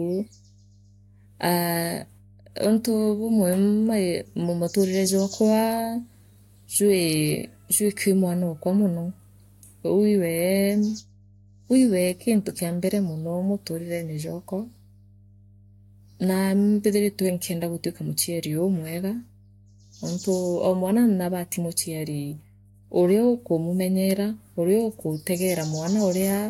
aa untu bumwe mu muturire jwakwa jwi jwi kimwanokwa mono uu iiwee ciu iiwe gintu kia mbere mono muturirene jwakwa naa imbithiritwe nkienda gutwika muchiari umwega ontu oo mwana na naabati muchiari urio uriokumumenyeera urio akutegeeraa mwanoria